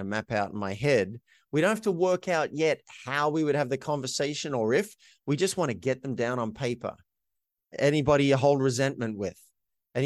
to map out in my head. We don't have to work out yet how we would have the conversation or if we just want to get them down on paper. Anybody you hold resentment with,